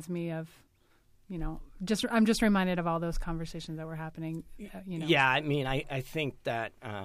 me of, you know, just I'm just reminded of all those conversations that were happening. Uh, you know, yeah, I mean, I I think that. Um,